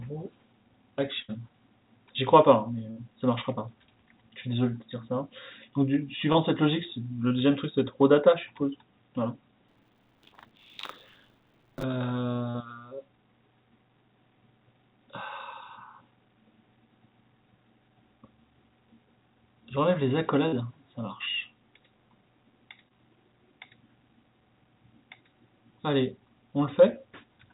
Raw Action. J'y crois pas, hein, mais... Euh, ça marchera pas. Je suis désolé de dire ça. Donc, du, suivant cette logique, le deuxième truc, c'est trop data, je suppose. Voilà. Euh, j'enlève les accolades, ça marche. Allez, on le fait